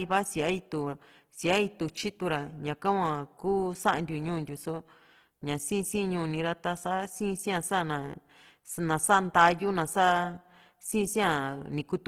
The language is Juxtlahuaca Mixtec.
iva sia itu síaa itu tyitura ñaka hua kuu santiu ñuu ntiu só ña sii sii ñuu ra ta´sa sii sii a sa´na na saa ntayu na sa´a sii si´a ni kutu